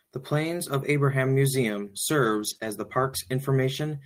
The Plains of Abraham Museum serves as the park's information